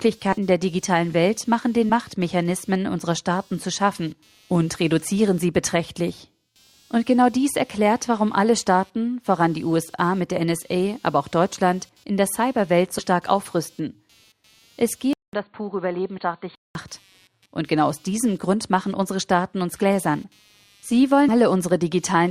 Möglichkeiten der digitalen Welt machen den Machtmechanismen unserer Staaten zu schaffen und reduzieren sie beträchtlich. Und genau dies erklärt, warum alle Staaten, voran die USA mit der NSA, aber auch Deutschland, in der Cyberwelt so stark aufrüsten – es geht um das pure Überleben staatlicher Macht. Und genau aus diesem Grund machen unsere Staaten uns gläsern. Sie wollen alle unsere digitalen